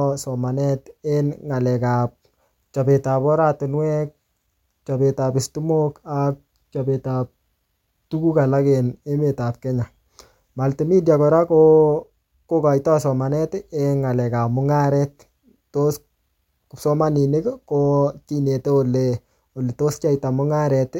somanet eng ng'alek ap chapet ap oratunwek, chapet ap stimok, ak chapet ap tuguk alak en emet ap Kenya. Multimedia kora, ko kokoitoi somanet en ng'alek ap mung'aret. Tos kipsomaninik, ko kineti ole-ole tos pcheita mung'aret,